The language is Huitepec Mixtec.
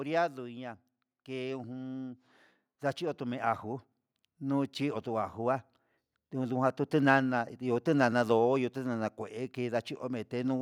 nguajunrado ya'a ya'achillo ta ke ajo, nochi ndoa jua nochi nuu tinana ndio tinana ndió tinana kué ndachio metenu